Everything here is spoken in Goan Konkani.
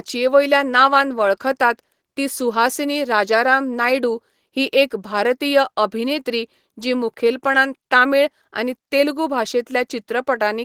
माचयेवयल्या नांवान वळखतात ती सुहासिनी राजाराम नायडू ही एक भारतीय अभिनेत्री जी मुखेलपणान तमिळ आनी तेलुगू भाशेंतल्या चित्रपटांनी